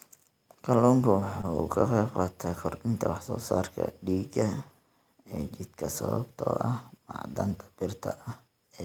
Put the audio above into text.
Kalluunku waxa uu ka qaybqaataa kordhinta wax soo saarka dhiigga ee jidhka sababtoo ah macdanta birta ah